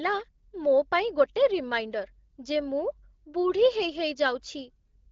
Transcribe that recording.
ମୋ' ପାଇଁ ଗୋଟେ ରିମାଇଣ୍ଡର୍ ଯେ ମୁଁ ବୁଢ଼ା ହେଇ ହେଇ ଯାଉଛି ।